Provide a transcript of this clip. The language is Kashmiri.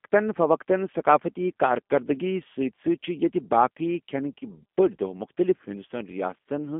وقتاً فوقتاً، ثقافتی کار کَردٕگی سۭتۍ سۭتۍ چھِ یتہِ باقی کھٮ۪نٕک بٔڑ دۄہہ مختلف ہندوستٲنی ریاستن